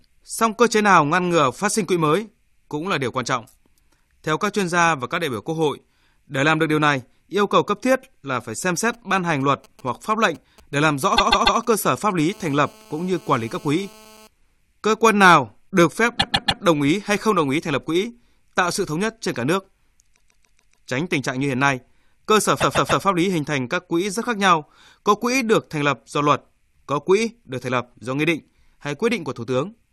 song cơ chế nào ngăn ngừa phát sinh quỹ mới cũng là điều quan trọng. Theo các chuyên gia và các đại biểu Quốc hội, để làm được điều này, yêu cầu cấp thiết là phải xem xét ban hành luật hoặc pháp lệnh để làm rõ cơ sở pháp lý thành lập cũng như quản lý các quỹ. Cơ quan nào được phép đồng ý hay không đồng ý thành lập quỹ, tạo sự thống nhất trên cả nước, tránh tình trạng như hiện nay, cơ sở pháp lý hình thành các quỹ rất khác nhau, có quỹ được thành lập do luật, có quỹ được thành lập do nghị định hay quyết định của Thủ tướng.